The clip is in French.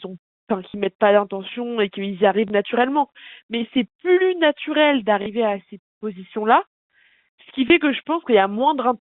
ont Enfin, qu'ils mettent pas d'intention et qu'ils y arrivent naturellement. Mais c'est plus naturel d'arriver à ces positions-là ce qui fait que je pense qu'il y a moins d'in-